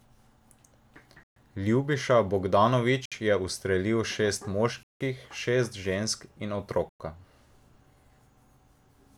Ljubiša Bogdanović je ustrelil šest moških, šest žensk in otroka.